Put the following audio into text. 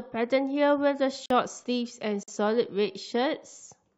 pattern here with the shorts sleeves and solid red shirts